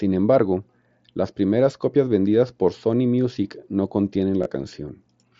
embargo, las primeras copias vendidas por Sony Music no contienen la canción.